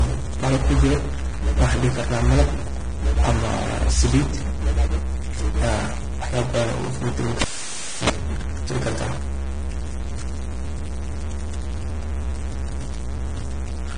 qalab kujiroh waxa dehi karnah malab amah salit ee waxyaba bathan oo futhuut oo lagarin kartah